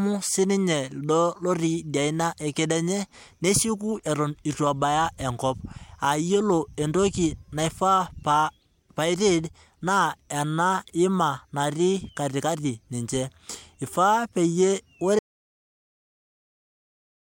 siininye lido otii idia aina ekedienye neshuku eeton eitu ebaya enkop aa yiolo entoki naifaa pee aitid naa ena hima natii katikati ninche, eifaa naa ore katikati